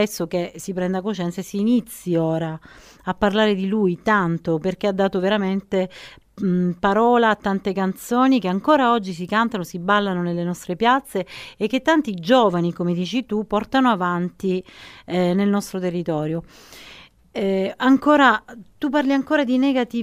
adesso che si prenda coscienza e si inizi ora a parlare di lui tanto perché ha dato veramente mh, mm, parola a tante canzoni che ancora oggi si cantano, si ballano nelle nostre piazze e che tanti giovani, come dici tu, portano avanti eh, nel nostro territorio. Eh, ancora, tu parli ancora di